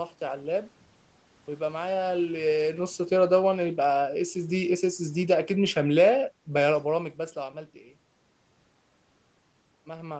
براحتي على اللاب ويبقى معايا النص تيرا دون يبقى اس اس دي اس اس اس دي ده اكيد مش هملاه بر- برامج بس لو عملت ايه مهما